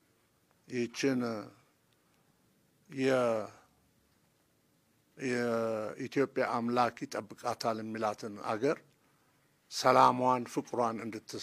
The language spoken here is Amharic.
ይህችን የኢትዮጵያ አምላክ ይጠብቃታል የሚላትን አገር ሰላሟን፣ ፍቅሯን